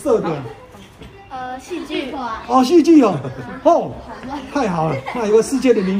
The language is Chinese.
社的？呃，戏剧。哦，戏剧哦，哦，太好了，那有个世界的明